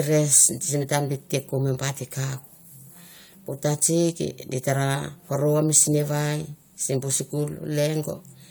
nires sim taim di te ko me bati kauk, bu tatsik di tara paro mi sinavai sim bu sikul lengo,